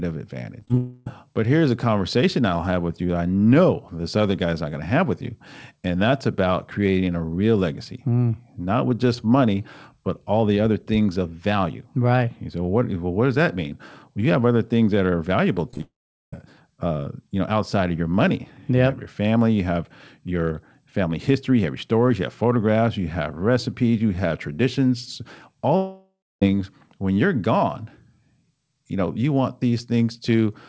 advantage. Mm-hmm. But here's a conversation I'll have with you. I know this other guy's not going to have with you, and that's about creating a real legacy, mm. not with just money, but all the other things of value. Right. You say, well, what, well, what does that mean? Well, you have other things that are valuable to are, uh, you know, outside of your money. You have your family. You have your family history, you have your stories, you have photographs, you have recipes, you have traditions, all things. When you're gone, you know, you want these things to